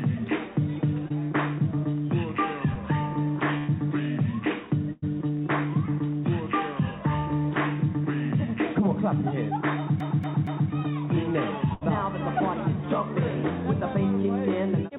Come on, clap your hands. Be nice.